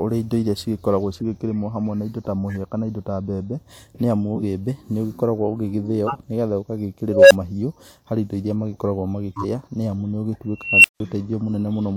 ũrĩ indo irĩa c gĩkoragwo cigĩkĩrĩmwo hamwe na indo ta mũhĩa kana indo ta mbembe. Nĩ amu ũgĩmbĩ nĩ ũgĩkoragwo ũgĩgĩthĩo nĩgetha ũgagĩkĩrĩrwo ta mahĩũ, harĩ indo irĩa magĩgĩkoragwo magĩkĩrĩa nĩ amu ũgĩtũĩkaga ũrĩ ũteithio mũnene mũno